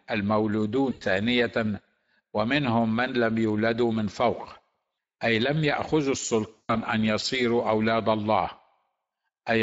المولودون ثانيه ومنهم من لم يولدوا من فوق اي لم ياخذوا السلطان ان يصيروا اولاد الله اي